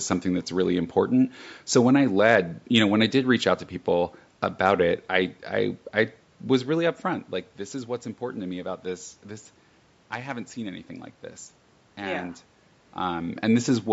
is something that's really important. So when I led, you know, when I did reach out to people about it, I I I was really upfront. Like, this is what's important to me about this. This I haven't seen anything like this, and. Yeah. Um, and this is